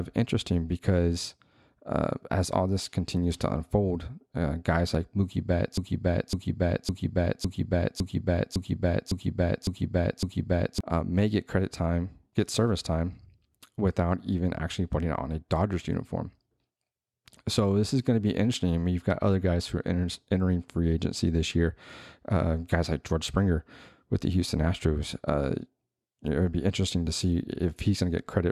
of interesting because uh, as all this continues to unfold, uh, guys like Mookie Betts, uh, may get credit time get service time without even actually putting on a Dodgers uniform. So this is going to be interesting. I mean, you've got other guys who are entering free agency this year, uh, guys like George Springer with the Houston Astros. Uh, it would be interesting to see if he's going to get credit